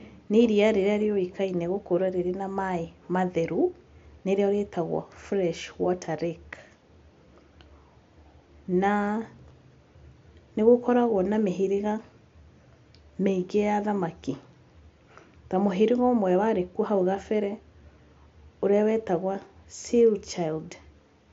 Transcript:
Nĩ iria rĩrĩa rĩũĩkaine gũkorwo na maaĩ matheru nĩrĩo rĩũĩkaine ta fresh water lake. Na nĩrĩkoragwo na mĩhĩrĩga mĩingĩ ya thamaki ta mũhĩrĩga ũmwe warĩ kuo hau kabere ũrĩa wetagwo Silchild